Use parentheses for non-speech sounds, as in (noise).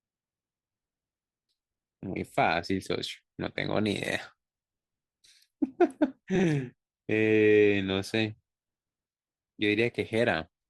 Muy fácil, socio. No tengo ni idea. (laughs) Eh, no sé. Yo diría que Jera.